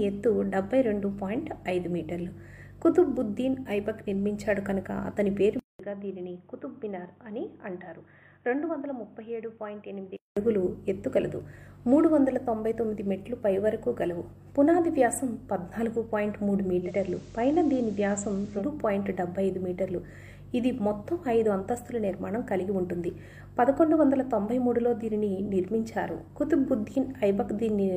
ఎత్తు డెబ్బై రెండు పాయింట్ ఐదు మీటర్లు కుతుబ్బుద్దీన్ ఐబక్ నిర్మించాడు కనుక అతని పేరు మీదుగా దీనిని కుతుబ్ మినార్ అని అంటారు రెండు వందల ముప్పై ఏడు పాయింట్ ఎనిమిది అడుగులు ఎత్తు కలదు మూడు వందల తొంభై తొమ్మిది మెట్లు పై వరకు గలవు పునాది వ్యాసం పద్నాలుగు పాయింట్ మూడు మీటర్లు పైన దీని వ్యాసం రెండు పాయింట్ డెబ్బై ఐదు మీటర్లు ఇది మొత్తం ఐదు అంతస్తుల నిర్మాణం కలిగి ఉంటుంది పదకొండు వందల తొంభై మూడులో దీనిని నిర్మించారు కుతుబుద్దీన్ ఐబక్ దీని